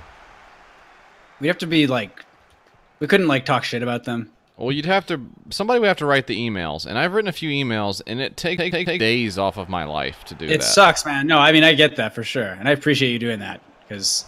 We'd have to be like, we couldn't like talk shit about them. Well, you'd have to, somebody would have to write the emails. And I've written a few emails, and it takes days off of my life to do it that. It sucks, man. No, I mean, I get that for sure. And I appreciate you doing that because